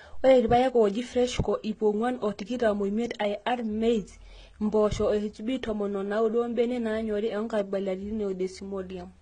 ore irpaek ooji freshco iip ong'uan o tikitam oimiet IR maize, impoosho HB tomon o naudo obenek naanyori aa nkabilaritin e desmodium.